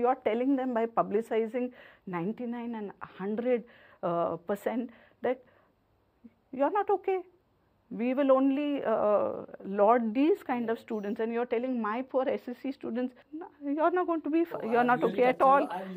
you are telling them by publicizing 99 and 100 uh, percent that you are not okay we will only uh, uh these kind of students and you're telling my poor SSC students you're not going to be oh, you're not really okay at all I'm